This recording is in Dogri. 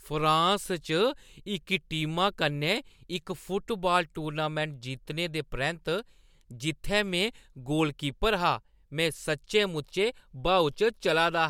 फ्रांस च इक टीमा कन्नै इक फुटबाल टूर्नामैंट जित्तने दे परैंत्त, जित्थै में गोलकीपर हा, में सच्चें-मुच्चें ब्हाऊ च चला दा